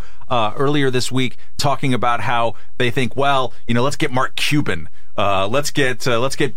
uh, earlier this week talking about how they think, well, you know, let's get Mark Cuban uh, let's get uh, let's get